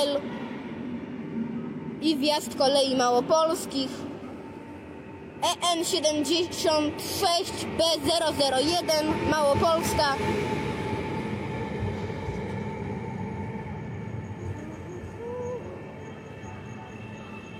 i wjazd kolei małopolskich e EN76B001 Małopolska